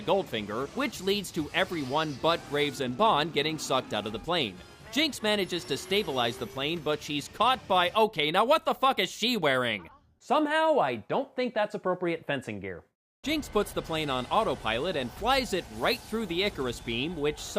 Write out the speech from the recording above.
Goldfinger, which leads to everyone but Graves and Bond getting sucked out of the plane. Jinx manages to stabilize the plane, but she's caught by okay, now what the fuck is she wearing? Somehow, I don't think that's appropriate fencing gear. Jinx puts the plane on autopilot and flies it right through the Icarus beam, which